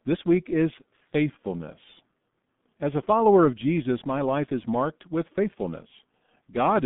This week is faithfulness. As a follower of Jesus, my life is marked with faithfulness. God